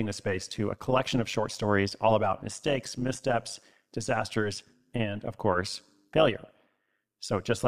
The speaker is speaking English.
the space to a collection of short stories all about mistakes, missteps, disasters, and of course, failure. So, just